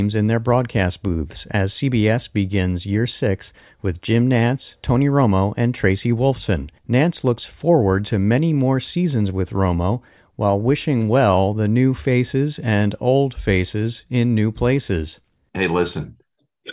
in their broadcast booths as CBS begins year six with Jim Nantz, Tony Romo, and Tracy Wolfson. Nantz looks forward to many more seasons with Romo while wishing well the new faces and old faces in new places. Hey, listen,